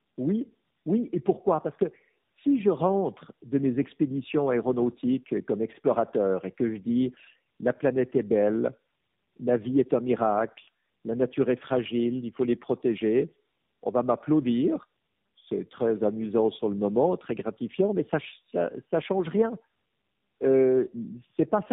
Oui, oui, et pourquoi Parce que si je rentre de mes expéditions aéronautiques comme explorateur et que je dis la planète est belle, la vie est un miracle, la nature est fragile, il faut les protéger, on va m'applaudir c'est très amusant sur le moment, très gratifiant, mais ça ça, change rien. Euh, c'est pas ça